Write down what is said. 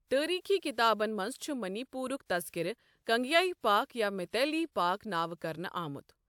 تٲریٖخی کتابَن منٛز چُھ منی پورُک تذکرٕ کنگلِیایہ پاک یا میتیلی پاک نٲوِٕ كرنہٕ آمت ۔